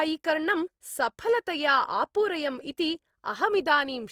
व्यावसायिकर्णम् सफलतया आपूरयम् इति अहमिदानीं